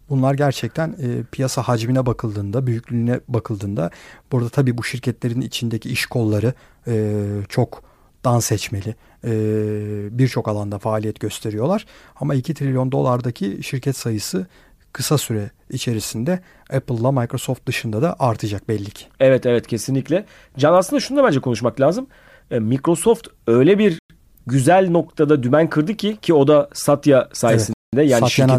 Bunlar gerçekten e, piyasa hacmine bakıldığında, büyüklüğüne bakıldığında burada tabii bu şirketlerin içindeki iş kolları e, çok dan seçmeli. E, Birçok alanda faaliyet gösteriyorlar. Ama 2 trilyon dolardaki şirket sayısı kısa süre içerisinde Apple'la Microsoft dışında da artacak belli ki. Evet evet kesinlikle. Can aslında şunu da bence konuşmak lazım. E, Microsoft öyle bir güzel noktada dümen kırdı ki ki o da Satya sayesinde evet, yani Satya şirketin